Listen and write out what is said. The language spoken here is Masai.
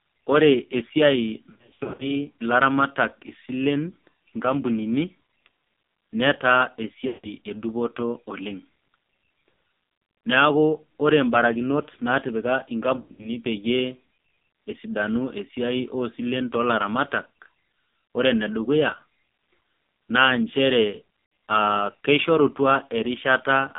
Oreesiai naishori laramatak isilen nkampunini netaa esiai edupoto oleng neaku ore mbakrikinot natipika nkampuni peyie esidanu esiai osilen tolaramatak ore enedukuya na nchere kishorutia erishata